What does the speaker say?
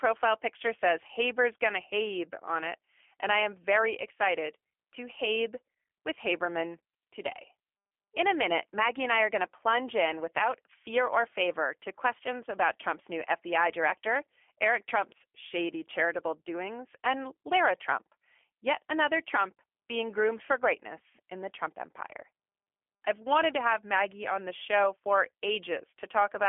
profile picture says Haber's gonna Habe on it, and I am very excited to Habe with Haberman today. In a minute, Maggie and I are going to plunge in without fear or favor to questions about Trump's new FBI director, Eric Trump's shady charitable doings, and Lara Trump, yet another Trump being groomed for greatness in the Trump empire. I've wanted to have Maggie on the show for ages to talk about